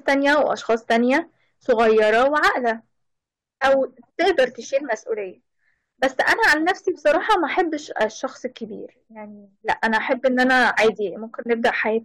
تانية وأشخاص تانية صغيرة وعاقلة أو تقدر تشيل مسؤولية بس أنا عن نفسي بصراحة ما أحبش الشخص الكبير يعني لا أنا أحب إن أنا عادي ممكن نبدأ حياتي